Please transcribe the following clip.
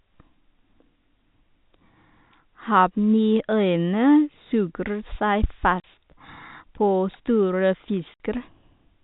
Hav-niøyene suger seg fast på store fisker.